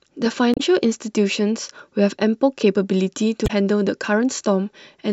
the financial institutions will have ample capability to handle the current storm and